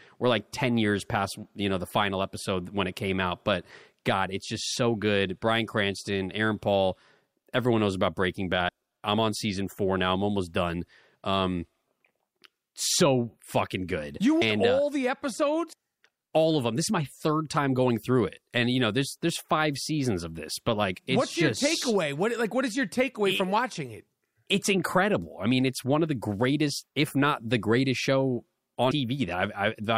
we're like ten years past you know the final episode when it came out, but God, it's just so good. Bryan Cranston, Aaron Paul, everyone knows about Breaking Bad. I'm on season four now. I'm almost done. Um, so fucking good. You watched and, uh, all uh, the episodes all of them. This is my third time going through it, and you know, there's there's five seasons of this, but like, what's just, your takeaway? What like what is your takeaway it, from watching it? It's incredible. I mean, it's one of the greatest, if not the greatest show on TV that I've, I, that